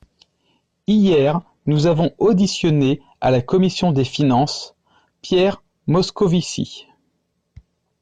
Hier, nous avons auditionné à la commission des finances Pierre Moscovici.